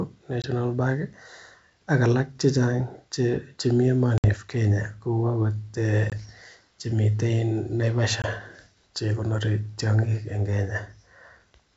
national park ak alak chechang chemii emonieb Kenya kou okot chemiten Naivasha chekonori tiong'ik en Kenya